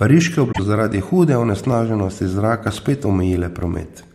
Pariške so zaradi hude onesnaženosti zraka spet omejile promet.